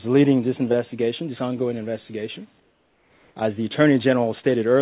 leading this investigation, this ongoing investigation. As the Attorney General stated